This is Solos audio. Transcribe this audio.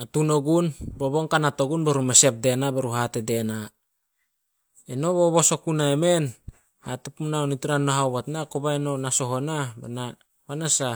Na tun ogun, bobong kanat ogun be run me sep die na be run hate die na, "Eno bobos oku nai men, hate punao nit ra na haobot nah, kobai no na soh o nah.", "Ba na sah."